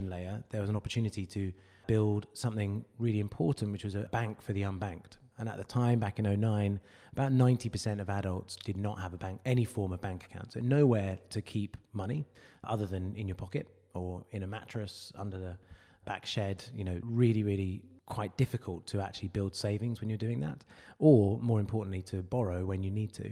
layer, there was an opportunity to build something really important, which was a bank for the unbanked. And at the time, back in 09, about 90% of adults did not have a bank, any form of bank account. So nowhere to keep money other than in your pocket or in a mattress under the back shed, you know, really, really quite difficult to actually build savings when you're doing that, or more importantly, to borrow when you need to.